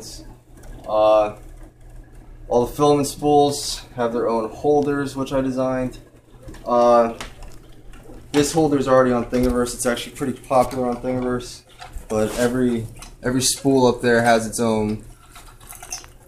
Uh, all the filament spools have their own holders, which I designed. Uh, this holder is already on Thingiverse. It's actually pretty popular on Thingiverse, but every every spool up there has its own